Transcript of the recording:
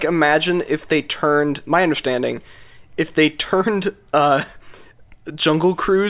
imagine if they turned my understanding if they turned uh, Jungle Cruise